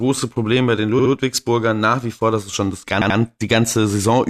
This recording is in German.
große Problem bei den Ludwigsburgern nach wie vor, das ist schon das, die ganze Saison